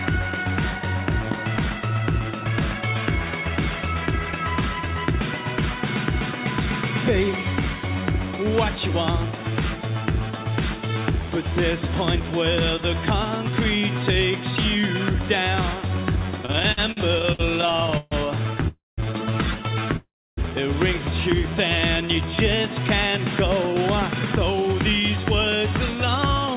what you want. But there's a point where the concrete takes you down and below. It rings the truth and you just can't go on. Though these words alone